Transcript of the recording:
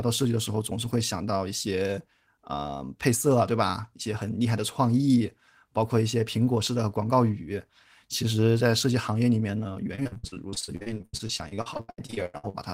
到设计的时候，总是会想到一些啊配色，对吧？一些很厉害的创意，包括一些苹果式的广告语。其实，在设计行业里面呢，远远不止如此。远远你不是想一个好的 idea，然后把它